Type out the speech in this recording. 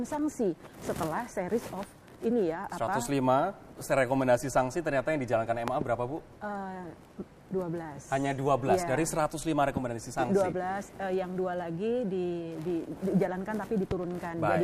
sanksi setelah series of ini ya 105, apa 105 rekomendasi sanksi ternyata yang dijalankan MA berapa Bu? Uh, 12. Hanya 12 ya. dari 105 rekomendasi sanksi. 12 uh, eh, yang dua lagi di, di, dijalankan tapi diturunkan baik, jadi